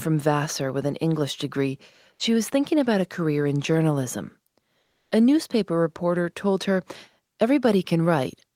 from Vassar with an English degree, she was thinking about a career in journalism. A newspaper reporter told her, Everybody can write,